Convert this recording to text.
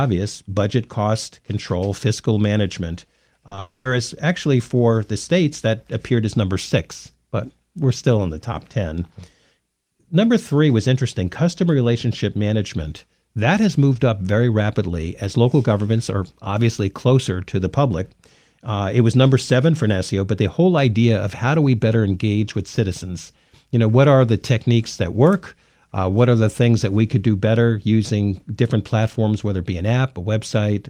obvious budget cost control, fiscal management. Uh, whereas actually for the states, that appeared as number six, but we're still in the top 10. Number three was interesting customer relationship management. That has moved up very rapidly as local governments are obviously closer to the public. Uh, it was number seven for NASCIO, but the whole idea of how do we better engage with citizens? You know, what are the techniques that work? Uh, what are the things that we could do better using different platforms, whether it be an app, a website,